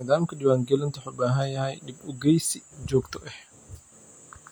Nidaamka diiwaangelintu wuxuu u baahan yahay dib-u-eegis joogto ah.